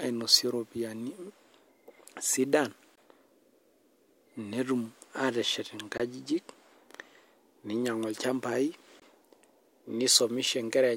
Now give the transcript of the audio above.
ainosie iropiyiani sidan.net aateshet nkajijik. ninyiang'u ilchampai ,nisomesha nkera